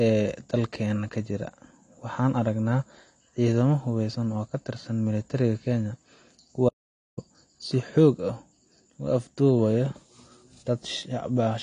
oo dalkayna ka jira, waxaan argna cidada xubasan oo ka tirsan mintirika kenaya, kuwas sii xog ah u afdiwayo dad